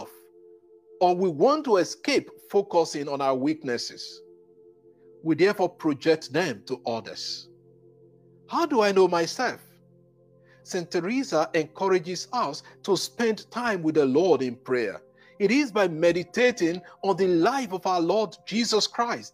or we want to escape focusing on our weaknesses. We therefore project them to others. How do I know myself? St. Teresa encourages us to spend time with the Lord in prayer. It is by meditating on the life of our Lord Jesus Christ